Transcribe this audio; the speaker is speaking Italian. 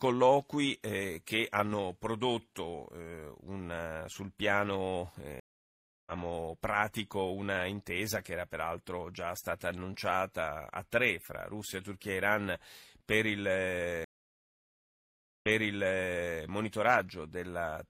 colloqui eh, che hanno prodotto eh, una, sul piano eh, diciamo, pratico una intesa che era peraltro già stata annunciata a tre fra Russia, Turchia e Iran per il eh, monitoraggio della